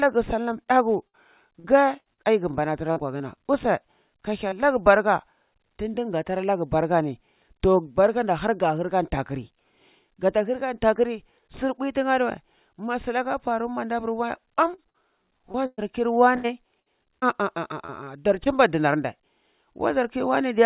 lag sal nam əaku ga ai gum banatara kwagna usa ka hyel lag barka tin din nga lag barka ni, toh barkan da har ga dhir ga nta kiri gada dhir kan nta kiri si bui thinye adiwe kan nta kiri si bui thinye adiwe ma silaka fara faru manda pur am wazar kir wane ah ah ah dar chimba dinar ndai wazar kir wane